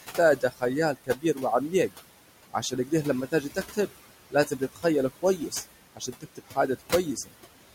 محتاجة خيال كبير وعميج، عشان كده لازم لما تاجي تكتب تتخيل كويس عشان تكتب حاجات كويسة